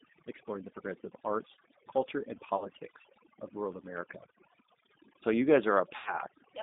exploring the progressive arts, culture, and politics of rural America. So, you guys are a PAC. Yep.